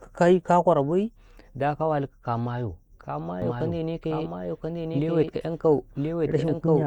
bai kai kwarabai daka walikaw ka mayaw ka mayaw ka ndene kaye lewe tikaw 'yankaw darta rashikunya